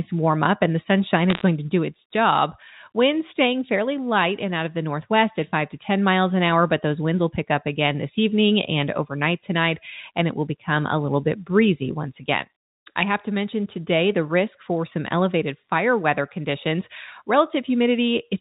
warm up, and the sunshine is going to do its job. Winds staying fairly light and out of the northwest at 5 to 10 miles an hour, but those winds will pick up again this evening and overnight tonight, and it will become a little bit breezy once again. I have to mention today the risk for some elevated fire weather conditions. Relative humidity,